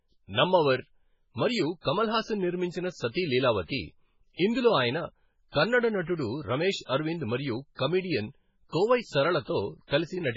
నమ్మవర్, మరియు కమల్ హాసన్ నిర్మించిన సతీ లీలావతి, ఇందులో ఆయన కన్నడ నటుడు రమేష్ అరవింద్ మరియు కమీడియన్ కోవై సరళతో కలిసి